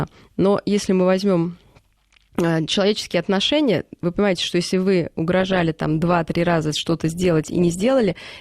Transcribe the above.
Но если мы возьмем а, человеческие отношения, вы понимаете, что если вы угрожали там два-три раза что-то сделать и не сделали,